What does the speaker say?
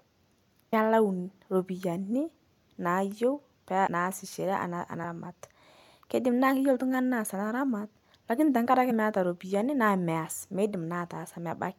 keelau ropiani naiyou neesishore ana ramaat. Keidiim naa eiyeu ltung'ani naas laramat lakini tang'araki meeta ropiani naa meeas meidiim naa ataasa meebaki.